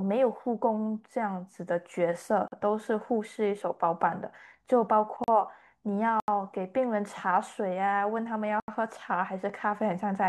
没有护工这样子的角色，都是护士一手包办的，就包括你要给病人茶水啊，问他们要喝茶还是咖啡，很像在